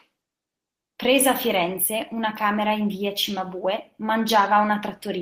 Presa a Firenze una camera in Via Cimabue, mangiava a una trattoria,